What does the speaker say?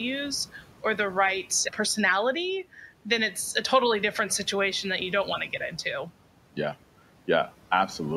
values or the right personality, then it's a totally different situation that you don't want to get into. Yeah, yeah, absolutely.